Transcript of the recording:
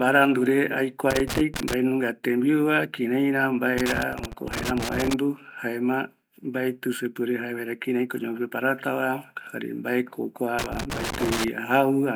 mbarandure aikuaetei mbaenunga tembiurakova, kiïraïra, joko jaeramo aendu, jaema mbaetɨ se puereta jae kïraiko oyembo preparatava, mbaeko kua, mbaetɨvi jau,